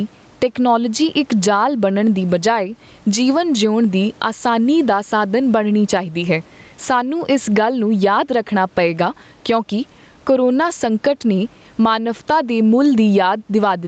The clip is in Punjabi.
ਟੈਕਨੋਲਵੋਜੀ ਇੱਕ ਜਾਲ ਬਣਨ ਦੀ ਬਜਾਏ ਜੀਵਨ ਜੀਉਣ ਦੀ ਅਸਾਨੀ ਦਾ ਸਾਧਨ ਬਣਣੀ ਚਾਹੀਦੀ ਹੈ, ਸਾਨੂੰ ਇਸ ਗੱਲ ਨੂੰ ਯਾਦ ਰੱਖਣਾ ਪਏਗਾ ਕਿਉਂਕਿ ਕੋਰੋਨਾ ਸੰਕਟ ਨੇ ਮਾਨਵਤਾ ਦੇ ਮੁੱਲ ਦੀ ਯਾਦ ਦਿਵਾ